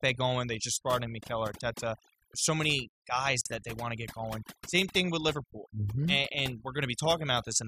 going. They just brought in Mikel Arteta. There's so many guys that they want to get going. Same thing with Liverpool. Mm-hmm. And, and, we're going to be talking about this in